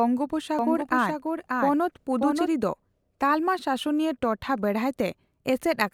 ᱵᱚᱝᱜᱳᱯᱥᱟᱜᱚᱨ ᱟᱨ ᱯᱚᱱᱚᱛ ᱯᱩᱫᱩᱪᱮᱨᱤ ᱫᱚ ᱛᱟᱞᱢᱟ ᱥᱟᱥᱚᱱᱤᱭᱟᱹ ᱴᱚᱴᱷᱟ ᱵᱮᱲᱦᱟᱭᱛᱮ ᱮᱥᱮᱫ